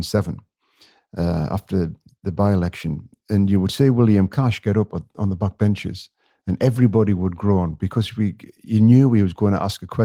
uh, after the by election, and you would see William Cash get up on the back benches and everybody would groan because we, you knew he was going to ask a